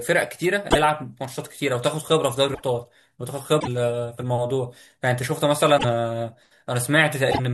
لفرق كتيره تلعب ماتشات كتيره وتاخد خبره في دوري الابطال وتاخد خبره ال- في الموضوع يعني انت شفت مثلا آه، انا سمعت تقريبا ان